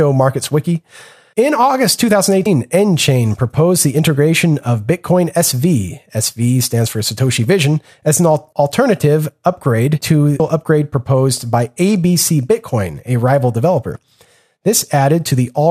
Markets Wiki, in August 2018, nChain proposed the integration of Bitcoin SV, SV stands for Satoshi Vision, as an alternative upgrade to upgrade proposed by ABC Bitcoin, a rival developer. This added to the